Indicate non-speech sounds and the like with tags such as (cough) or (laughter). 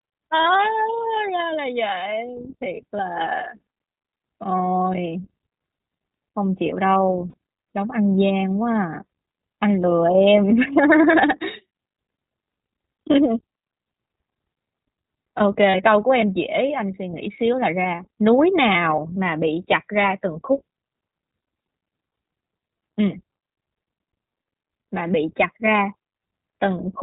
À, (laughs) ra là vậy. Thiệt là ôi không chịu đâu. giống ăn gian quá à. Anh lừa em. (laughs) Ok, câu của em dễ, anh suy nghĩ xíu là ra. Núi nào mà bị chặt ra từng khúc? Ừ, mà bị chặt ra từng